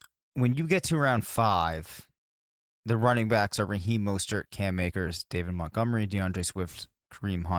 when you get to round five, the running backs are Raheem Mostert, Cam Akers, David Montgomery, D'Andre Swift, Kareem Hunt,